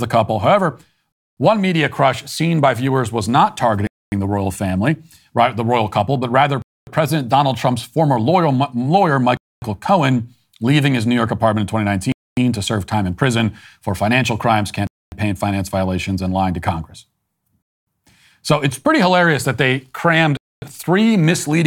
the couple. However, one media crush seen by viewers was not targeting the royal family, the royal couple, but rather President Donald Trump's former loyal, lawyer, Michael Cohen, leaving his New York apartment in 2019 to serve time in prison for financial crimes, campaign finance violations, and lying to Congress. So it's pretty hilarious that they crammed three misleading